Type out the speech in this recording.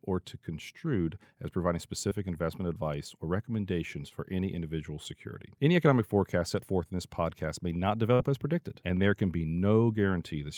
or to construed as providing specific investment advice or recommendations for any individual security. Any economic forecast set forth in this podcast may not develop as predicted, and there can be no guarantee the